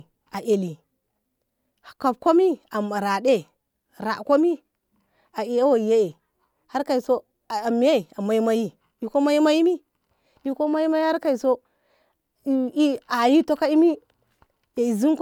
a eli kamko mi ham ma raɗe rako mi a iya waye'i har kaisu ameyi a maimaiyi yi iko maimaiyi har kaiso eh eh ayito ka kaiso ey zinko